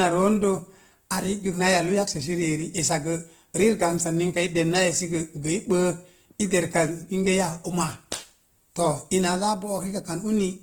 roondə a ri'gək naa yalu yaksesi ri'eri, esakgə riir gangsa ninka i derna esi gə gə i bəək i derka inge yaa uma. To, ina a zaa bo̱'ok rikallan uni,